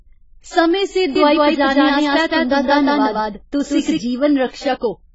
समें सिर दोआई पजाने आस्तै तुं'दा धन्नवाद। तुस इक जीवन रक्षक ओ।